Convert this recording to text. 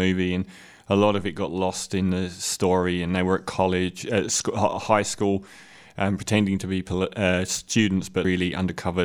movie, and a lot of it got lost in the story. And they were at college, at uh, sc- high school, um, pretending to be uh, students, but really undercover